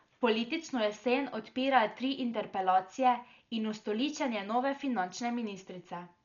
Politično jesen odpirajo tri interpelacije in ustoličenje nove finančne ministrice.